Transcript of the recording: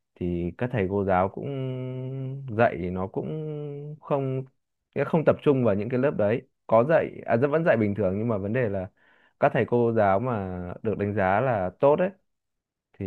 thì các thầy cô giáo cũng dạy nó cũng không nghĩa không tập trung vào những cái lớp đấy có dạy à rất- vẫn dạy bình thường nhưng mà vấn đề là các thầy cô giáo mà được đánh giá là tốt ấy